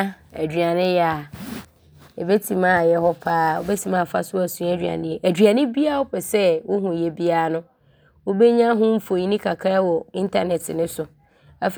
aduaneyɛ a, ɔbɛtim aayɛ hɔ pa ara. Wobɛtim aafa so asua aduaneyɛ. Aduane biaa wopɛ sɛ wohunoa biaa no, wobɛnya hoo mfonin kakra wɔ intanɛte ne so. Afei